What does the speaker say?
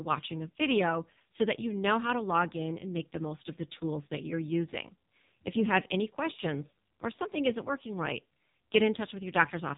watching a video so that you know how to log in and make the most of the tools that you're using. If you have any questions or something isn't working right, get in touch with your doctor's